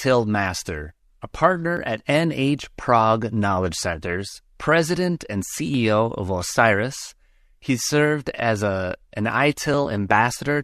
Master, a partner at NH Prague Knowledge Centers, president and CEO of OCIRIS, he served as a, an ITIL ambassador